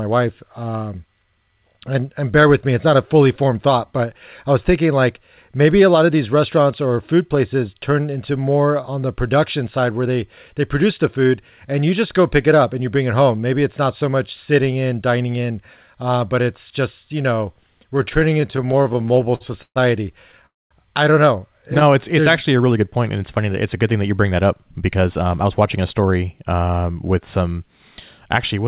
wife. Um, and and bear with me it's not a fully formed thought but i was thinking like maybe a lot of these restaurants or food places turn into more on the production side where they they produce the food and you just go pick it up and you bring it home maybe it's not so much sitting in dining in uh, but it's just you know we're turning into more of a mobile society i don't know no it's it's actually a really good point and it's funny that it's a good thing that you bring that up because um, i was watching a story um, with some actually it